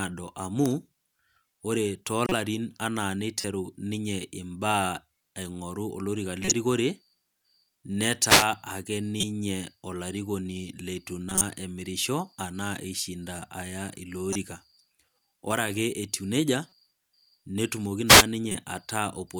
naado amuu, ore toolarin anaa peiteru ninye imbaa aing'oru olorika le erikore, netaa naa ninye olarikoni leitu naa emirishou anaa eishinda anaa aya iloorika. Ore ake etiu neija, netumoki naa ninye ataa